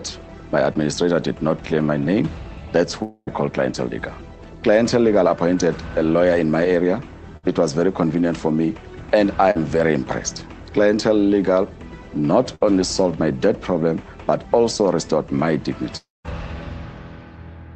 my administrator did not clear my name. That's called Clientele Legal. Clientele Legal appointed a lawyer in my area. It was very convenient for me and I am very impressed. Clientele Legal not only solved my debt problem, but also restored my dignity.